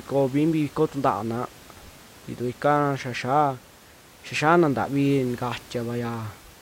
kombi mi vikoo tantaana vituu ika, xia'a xiaa, xia xa'a na ntavii takatiavaa, ya